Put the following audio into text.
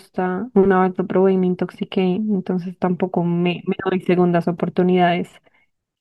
gusta. Una vez lo probé y me intoxiqué, entonces tampoco me, me doy segundas oportunidades.